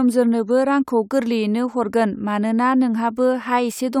गोमजोरनोबो रांखौ गोर्लेयैनो हरगोन मानोना नोंहाबो हा एसे